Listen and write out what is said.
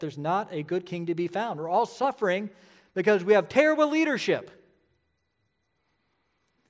there's not a good king to be found. We're all suffering because we have terrible leadership.